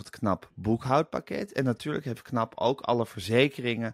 het knap boekhoudpakket. En natuurlijk heeft knap ook alle verzekeringen